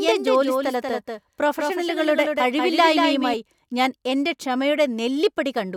എന്‍റെ ജോലിസ്ഥലത്ത് പ്രൊഫഷണലുകളുടെ കഴിവില്ലായ്മയുമായി ഞാൻ എന്‍റെ ക്ഷമയുടെ നെല്ലിപ്പടി കണ്ടു.